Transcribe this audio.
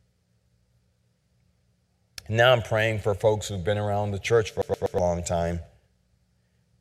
now I'm praying for folks who've been around the church for long time.